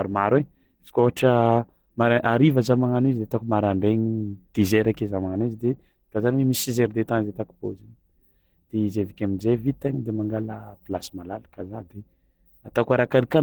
maromaro ai izy koa ôhatra marai- hariva za magnano izy ataoko maraindraigny dix heure ake za magnano izy de ta- zany hoe misy six heures de temps izy ataoko paozy de izy avy ake amin-jay vita igny de mangala plasy malalaka za de ataoko arakaraka